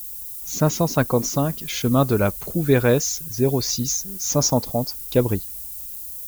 cinq cent cinquante-cinq chemin de la Prouveiresse, zéro six, cinq cent trente, Cabris